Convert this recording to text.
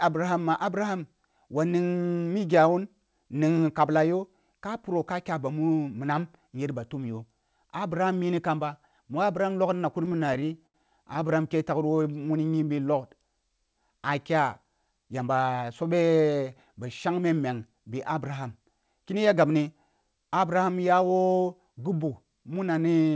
abraham ma abraham wa ning mih gyamun ning kabla yo ka pure ka kya ba mu minam nyer ba fum you abrahama mini kamba mu abraham logni mini nari abraham khen ta wuru woh muni nyimbi lot ah kya yamba subeh ba shangme meng a wum abraham kini ji ah gabni abraham yawo ghi bug muna ni